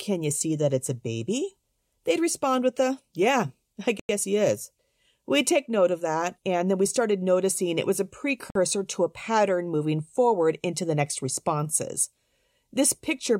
Can you see that it's a baby? They'd respond with a, Yeah, I guess he is. We take note of that, and then we started noticing it was a precursor to a pattern moving forward into the next responses. This picture